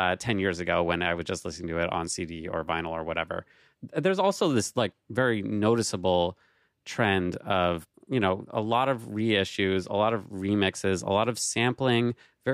uh, 10 years ago when I was just listening to it on CD or vinyl or whatever. There's also this like very noticeable trend of you know, a lot of reissues, a lot of remixes, a lot of sampling,